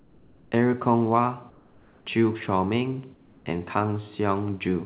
Er Kwong Wah Chew Chor Meng and Kang Siong Joo